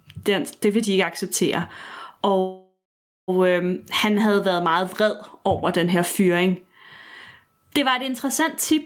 den, det vil de ikke acceptere. Og øh, han havde været meget vred over den her fyring. Det var et interessant tip,